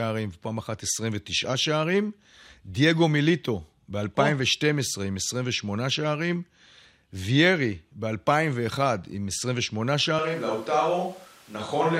שערים ופעם אחת 29 שערים. דייגו מיליטו, ב-2012 oh. עם 28 שערים. ויירי ב-2001 עם 28 שערים, לאוטרו, נכון